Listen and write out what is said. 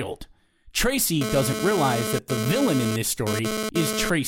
Tracy doesn't realize that the villain in this story is Tracy.